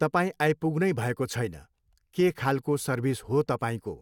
तपाईँ आइपुग्नुै भएको छैन, के खालको सर्भिस हो तपाईँको?